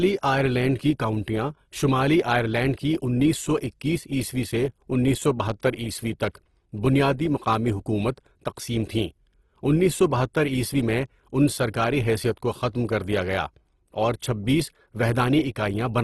Ireland کی کاؤنٹیاں شمالی آئرلینڈ کی انیس سو اکیس عیسوی سے انیس سو بہتر عیسوی تک بنیادی مقامی حکومت تقسیم تھیں انیس سو بہتر عیسوی میں ان سرکاری حیثیت کو ختم کر دیا گیا اور چھببیس وحدانی اکاَئیاں بنا